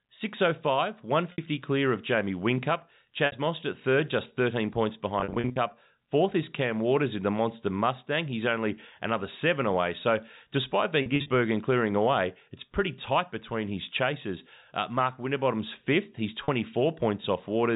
605, 150 clear of Jamie Whincup. Chas Most at third, just 13 points behind Whincup. Fourth is Cam Waters in the Monster Mustang. He's only another seven away. So, despite Van Gisbergen clearing away, it's pretty tight between his chasers. Uh, Mark Winterbottom's fifth. He's 24 points off Waters.